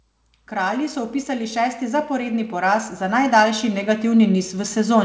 Kralji so vpisali šesti zaporedni poraz za najdaljši negativni niz v sezoni.